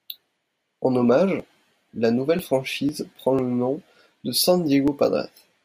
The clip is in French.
En hommage, la nouvelle franchise prend le nom de San Diego Padres.